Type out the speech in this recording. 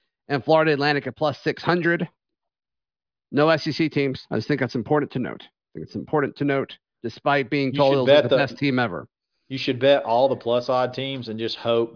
and Florida Atlantic at plus 600. No SEC teams. I just think that's important to note. I think it's important to note, despite being told the, the best team ever. You should bet all the plus odd teams and just hope